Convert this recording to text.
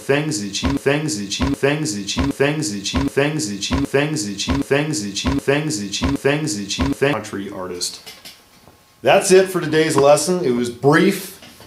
things that you country artist. That's it for today's lesson. It was brief.